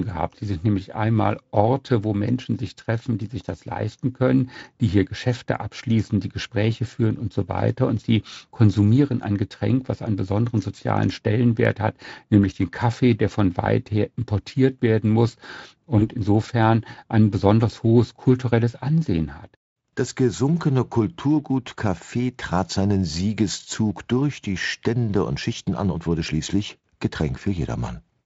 gehabt. Die sind nämlich einmal Orte, wo Menschen sich treffen, die sich das leisten können, die hier Geschäfte abschließen, die Gespräche führen und so weiter. Und sie konsumieren ein Getränk, was einen besonderen sozialen Stellenwert hat, nämlich den Kaffee, der von weit her importiert werden muss und insofern ein besonders hohes kulturelles Ansehen hat. Das gesunkene Kulturgut Kaffee trat seinen Siegeszug durch die Stände und Schichten an und wurde schließlich Getränk für jedermann.